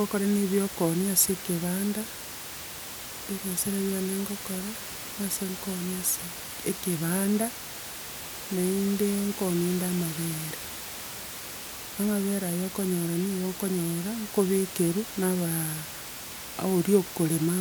nkokora na bia okoonia ase ekebanda, ebiasara biane nkokora, na ase nkoonia ase ekebanda, naende nkoonia ande amabere. Amabere aya okonyora nigo okonyora, nkobekerwa nabaa, oria okorema